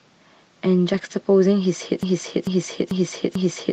and juxtaposing his hit